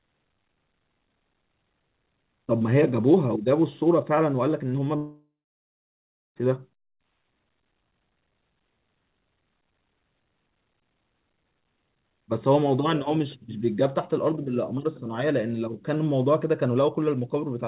طب ما هي جابوها وجابوا الصورة فعلا وقال لك ان هم ده بس هو موضوع ان هو مش مش بيتجاب تحت الارض بالاقمار الصناعية لان لو كان الموضوع كده كانوا لقوا كل المقابر بتاعت